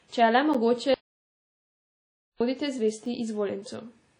Če je le mogoče bodite zvesti izvoljencu.